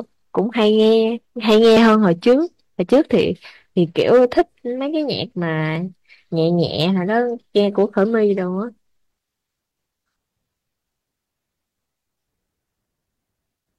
cũng hay nghe, hay nghe hơn hồi trước. Hồi trước thì thì kiểu thích mấy cái nhạc mà nhẹ nhẹ là đó, nghe của Khởi My đồ á,